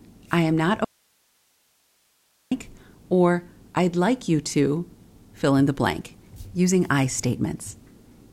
I am not blank, or I'd like you to fill in the blank using I statements.